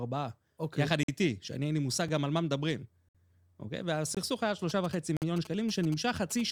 ארבעה. אוקיי. יחד איתי, שאני אין לי מושג גם על מה מדברים. אוקיי? והסכסוך היה שלושה וחצי מיליון שקלים, שנמשך חצי